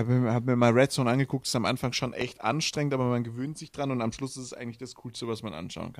habe mir mal Red Zone angeguckt, ist am Anfang schon echt anstrengend, aber man gewöhnt sich dran und am Schluss ist es eigentlich das Coolste, was man anschauen